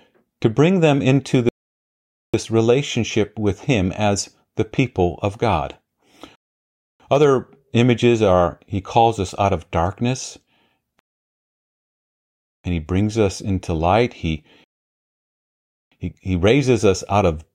to bring them into this relationship with him as the people of God. Other images are he calls us out of darkness and he brings us into light. He, he, he raises us out of